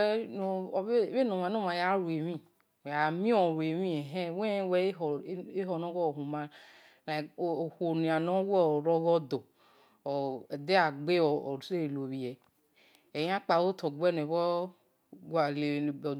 no-mhon nomhan yalu emhin, uwe gha mie uwi we enokhuo na owo huma okhuo no-we ole rogho do-edegha gbe oseye lobhie eyan we no-kpa bho to luemhin